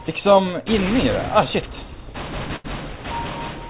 liksom inne i det. Ah, shit.